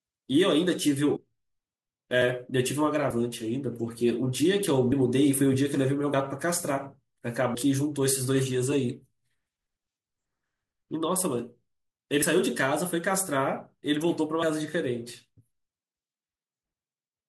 E eu ainda tive, o- é, eu tive um agravante ainda, porque o dia que eu me mudei foi o dia que eu levei meu gato pra castrar. Acabou que juntou esses dois dias aí. E nossa, mano, Ele saiu de casa, foi castrar, ele voltou para uma casa diferente.